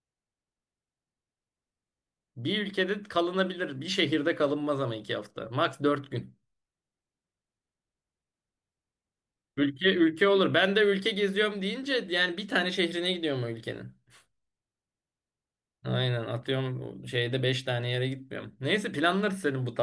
Bir ülkede kalınabilir. Bir şehirde kalınmaz ama iki hafta. Max dört gün. Ülke ülke olur. Ben de ülke geziyorum deyince yani bir tane şehrine gidiyorum o ülkenin. Aynen atıyorum şeyde beş tane yere gitmiyorum. Neyse planlarız senin bu